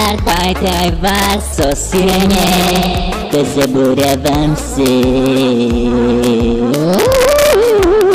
дајте ајвар со сирење, ке се буревам си.